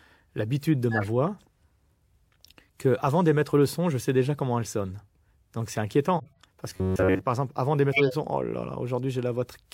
l'habitude de ma voix que, avant d'émettre le son, je sais déjà comment elle sonne. Donc, c'est inquiétant. Parce que vous savez, par exemple, avant d'émettre son, oh là là, aujourd'hui j'ai la voix